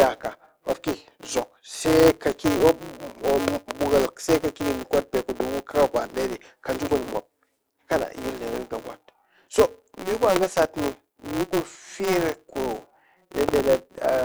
yaka mop ki zok se kɨ ki ɓwekel se kɨ ki kɨ kwat pe dubu kakapa'at ɗe ni ka nji kuni mop kana yil ɗeni ni riga wat. So ɓi ku an kɨ sat ni ku firr ku ni ɗeen